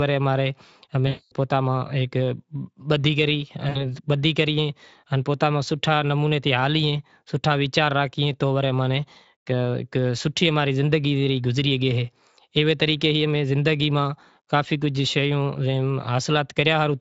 امیں بدہی کری پوتا میں سوٹھا نمونا تھیں ہالیں سوٹھا ویچار راکھو کہ سوٹھی اماری زندگی گزری اے ایوے طریقے امیں زندگی ماں کافی کجھ شیوں حاصلات کریا ہاروں